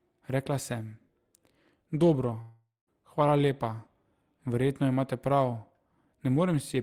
Rekla sem: 'Dobro, hvala lepa, verjetno imate prav, ne morem si je